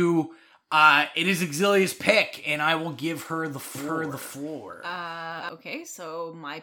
ado, uh, it is Exilia's pick, and I will give her the floor. Uh, okay, so my